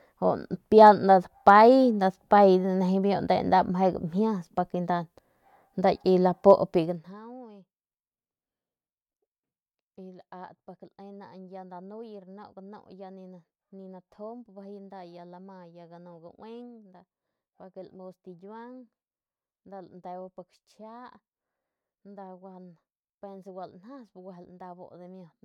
npian dapay ne mje guimjies pa ki laup bi ganjau y lat da nuyi rnu gnu nda ni latjump be nda ya ma ganu nda gauin pa que lmu stikiuan pa que ver pik stschijia nda gua pens bandua lanjasp dimiut